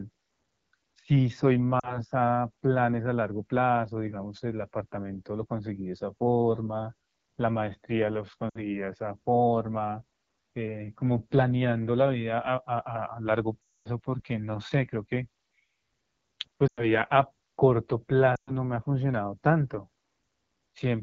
Sí, soy más a planes a largo plazo, digamos, el apartamento lo conseguí de esa forma, la maestría los conseguí de esa forma, eh, como planeando la vida a, a- a- a largo plazo, porque no sé, creo que pues vida a corto plazo no me ha funcionado tanto. Siempre